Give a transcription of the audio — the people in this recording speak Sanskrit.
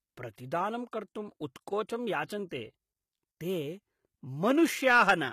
प्रतिदानं कर्तुम् उत्कोचं याचन्ते ते मनुष्याः न।